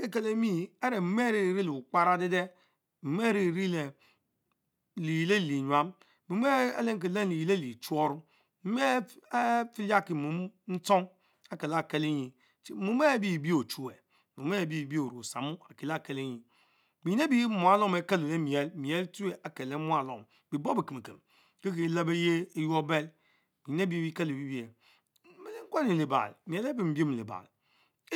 akelemie aree mom arierie le wukpara den den, momane-viele Leyiel alte lenyam, mom are lenkie lemy lequel elie shorrh, mom enh fieliakie mom nchong, akela-kel enyie, mom ehh biebie achurch, mom anh biebie orme atpramen akelakel enti, bienyin ebie muatom akelo le miel, miel tsuch akalo les mualom, bekor bee kem-mikem kikie elebeteh eymour bell benyin ebie ebreto bebien. milch kwenu lebal miel abietiin lebal,